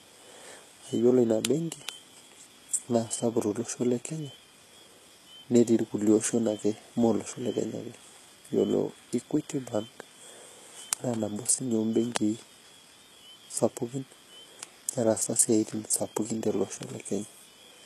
eyiolou naa benki na sapuk netii na kulie oshon ake mme olosho le Kenya ake ore equity bank naa nabo sininyee oo benkii sapukin netasaka esiatin sapukin tele Osho le Kenya